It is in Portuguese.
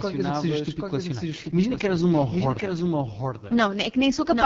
qualquer coisa que seja estúpido colecionar. Imagina que eras uma hoarder. Não, é que nem sou capaz